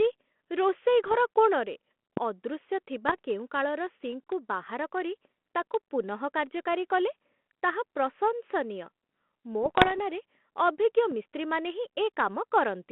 ରୋଷେଇଘର କୋଣରେ ଅଦୃଶ୍ୟ ଥିବା କେଉଁ କାଳର ସିଙ୍କ୍‌କୁ ବାହାର କରି ତାକୁ ପୁନଃକାର୍ଯ୍ୟକାରୀ କଲେ, ତାହା ପ୍ରଶଂସନୀୟ। ମୋ କଳନାରେ ଅଭିଜ୍ଞ ମିସ୍ତ୍ରୀମାନେ ହିଁ ଏ କାମ କରନ୍ତି।